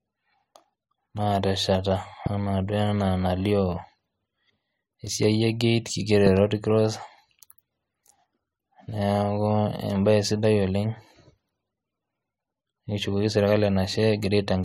naatesheta enaa duo enaa enalio esiai ee gate. Nekishukoki serkali enashe egira aitenga